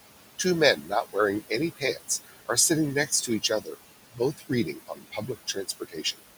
Two men not wearing any pants are sitting next to each other both reading on public transportation